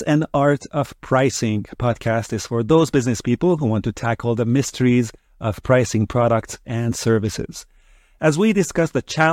and Art of Pricing podcast is for those business people who want to tackle the mysteries of pricing products and services. As we discuss the challenging